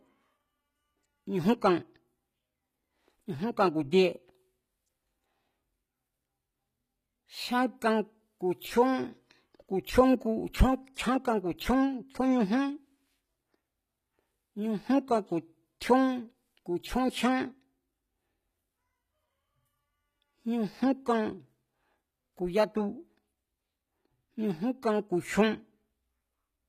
nujún kan, ñujún kan ku̱ tie, jyán kan ku̱ tjíón, ku̱ tjíónjgu, jyán kan ku̱ tjíón, tjíón ñujún, ñujún kan ku̱ tjíón jyán, ñujúnkan ku̱ yatu, ñujúnkan ku̱ jyon,